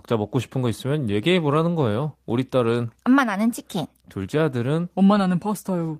각자 먹고 싶은 거 있으면 얘기해 보라는 거예요. 우리 딸은 엄마 나는 치킨. 둘째 아들은 엄마 나는 파스타요.